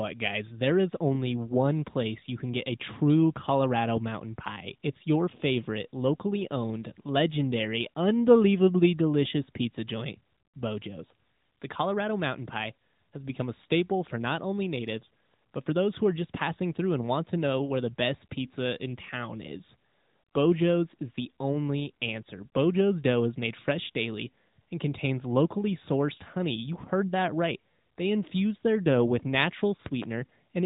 guys? There is only one place you can get a true Colorado mountain pie. It's your favorite, locally owned, legendary, unbelievably delicious pizza joint, Bojo's. The Colorado mountain pie has become a staple for not only natives, but for those who are just passing through and want to know where the best pizza in town is. Bojo's is the only answer. Bojo's dough is made fresh daily and contains locally sourced honey. You heard that right they infuse their dough with natural sweetener, and